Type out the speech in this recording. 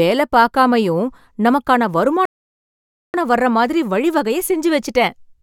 வேல பாக்காமையும் நமக்கான வருமான வர்ற மாதிரி வழிவகைய செஞ்சு வச்சுட்டேன்.